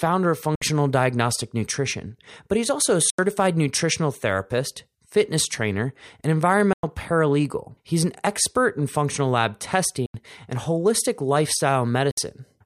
founder of Functional Diagnostic Nutrition, but he's also a certified nutritional therapist, fitness trainer, and environmental paralegal. He's an expert in functional lab testing and holistic lifestyle medicine.